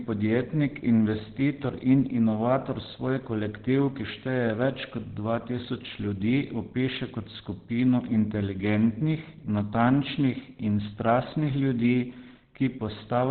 podjetnik, investitor in inovator svoj kolektiv, ki šteje več kot dva tisoč ljudi, opiše kot skupino inteligentnih, natančnih in strastnih ljudi, ki postavljajo